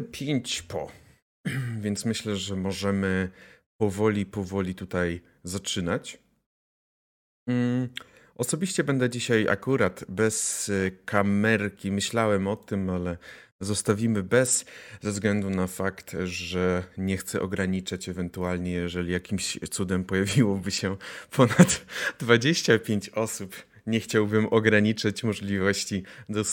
5 po, więc myślę, że możemy powoli, powoli tutaj zaczynać. Mm, osobiście będę dzisiaj akurat bez y, kamerki. Myślałem o tym, ale zostawimy bez, ze względu na fakt, że nie chcę ograniczać ewentualnie, jeżeli jakimś cudem pojawiłoby się ponad 25 osób nie chciałbym ograniczyć możliwości